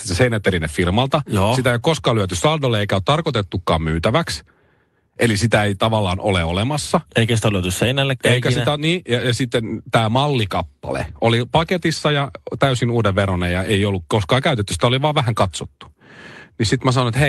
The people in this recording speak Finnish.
se seinäterinen firmalta. Joo. Sitä ei ole koskaan lyöty saldolle eikä ole tarkoitettukaan myytäväksi. Eli sitä ei tavallaan ole olemassa. Eikä sitä löyty seinälle. Eikä ikinä. sitä, niin. Ja, ja sitten tämä mallikappale oli paketissa ja täysin uuden veronen ja ei ollut koskaan käytetty. Sitä oli vaan vähän katsottu. Niin sitten mä sanoin, että